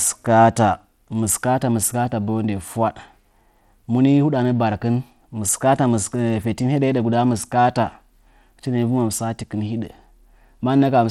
məskəta, mɨskəta bo hə nde fwaɗ. Mu nɨ huɗanə barkɨn, mɨskəta feti heɗə heɗə hə mɨskəta hɨchinɨ vɨmam satikyn mɨskəya hɨchinɨ vɨm'am satikɨn hiɗə.